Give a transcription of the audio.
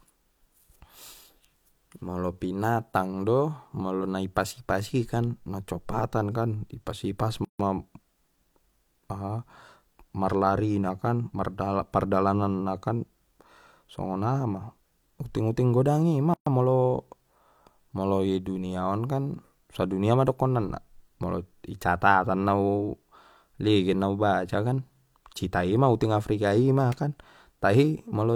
Molo binatang do molo na ipas ipas i kan na copatan kan ipas ipas ma, aha marlarina kan mar dalan pardalanan na kan songon aha ma uting uting godang ima molo, molo idunia on kan sadunia ma dokononan na molo i catatan na u-uligin na ubaca kan, cheetah i ma uting afrika i ima kan tahi molo